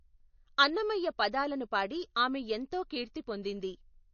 అన్నమయ్య పదాలను పాడి ఆమె ఎంతో కీర్తి పొందింది.